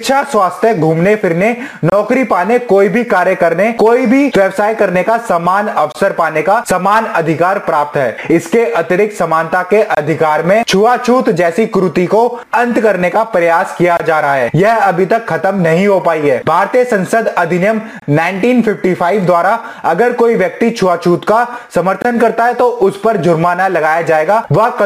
शिक्षा स्वास्थ्य घूमने फिरने नौकरी पाने कोई भी कार्य करने कोई भी व्यवसाय करने करने का समान अवसर पाने का समान अधिकार प्राप्त है इसके अतिरिक्त समानता के अधिकार में छुआछूत जैसी कृति को अंत करने का प्रयास किया जा रहा है यह अभी तक खत्म नहीं हो पाई है भारतीय संसद अधिनियम 1955 द्वारा अगर कोई व्यक्ति छुआछूत का समर्थन करता है तो उस पर जुर्माना लगाया जाएगा व